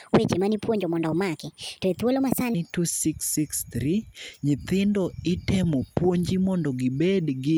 weche mane ipuonjo mondo omaki. To ethuolo masani mar ariyo auchiel auchiel, nyithindo ipuonjo mondo gibed gi